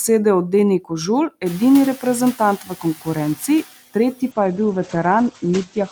zasedel Deni Kožul, edini reprezentant v konkurenci, tretji pa je bil veteran Mitja